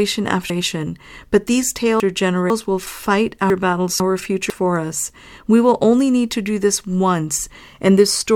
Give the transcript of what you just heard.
after generation, but these tales will fight our future battles for us. We will only need to do this once, and these